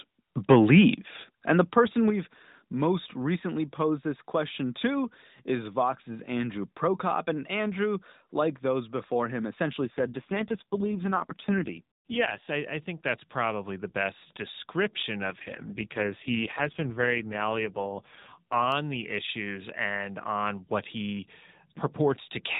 believe? And the person we've most recently posed this question to is Vox's Andrew Prokop. And Andrew, like those before him, essentially said DeSantis believes in opportunity. Yes, I, I, think that's probably the best description of him because he has been very malleable on the issues and on what he purports to